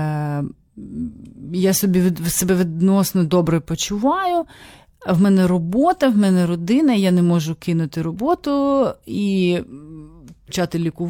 е, я собі себе відносно добре почуваю. В мене робота, в мене родина, я не можу кинути роботу, і розпочати